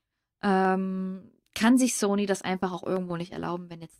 ähm, kann sich Sony das einfach auch irgendwo nicht erlauben, wenn jetzt